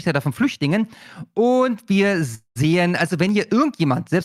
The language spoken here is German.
ja da von Flüchtlingen. Und wir sehen, also wenn hier irgendjemand